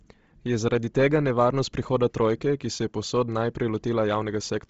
Je zaradi tega nevarnost prihoda trojke, ki se je povsod najprej lotila javnega